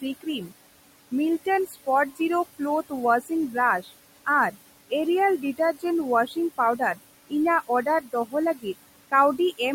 ᱥᱤᱼᱠᱨᱤᱢ, Milton Spotzero clothes washing brush, ᱟᱨ ᱮᱭᱟᱨᱴᱮᱞ detergent washing powder ᱤᱧᱟᱹᱜ ᱚᱰᱟᱨ ᱫᱚᱦᱚ ᱞᱟᱹᱜᱤᱫ ᱠᱟᱹᱣᱰᱤ ᱮᱢ